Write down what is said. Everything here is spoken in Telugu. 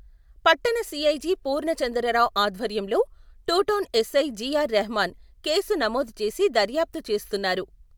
పట్టణ సిఐ జి.పూర్ణచంద్రరావ్ ఆధ్వర్యంలో, టూటౌన్ ఎస్సై జి.ఆర్. రెహమాన్, కేసు నమోదు చేసి దర్యాప్తు చేస్తున్నారు.